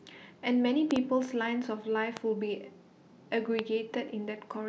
and many people's lines of life will be aggregated in that